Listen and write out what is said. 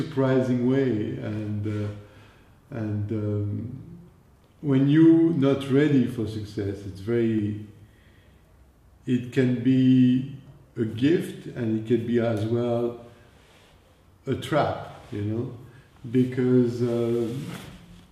surprising way, and uh, and um, when you're not ready for success, it's very. It can be a gift, and it can be as well a trap, you know, because uh,